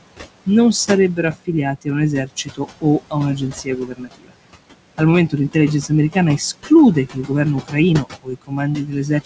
non sarebbero affiliati a un esercito o a un'agenzia governativa. Al momento l'intelligence americana esclude che il governo ucraino o i comandi dell'esercito